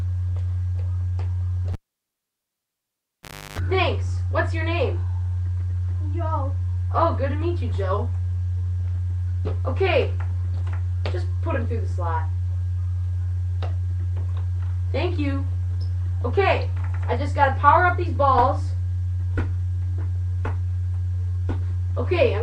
Thanks. What's your name? Joe. Oh, good to meet you, Joe. Okay. Just put him through the slot. Thank you. Okay. I just got to power up these balls. Okay, I'm